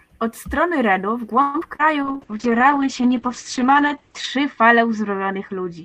"Od strony Renu wgłąb kraju wdzierały się niepowstrzymane trzy fale uzbrojonych ludzi."